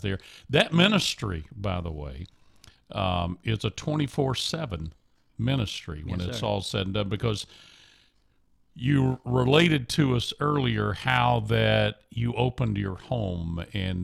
there. That ministry, by the way, um, is a twenty four seven ministry when yes, it's sir. all said and done because you related to us earlier how that you opened your home and